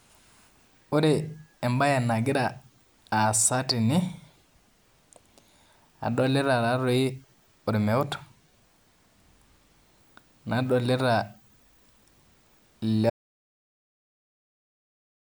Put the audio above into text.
Ore embae nagira aasa tene adolta taatoi ormeut nadolta ilewa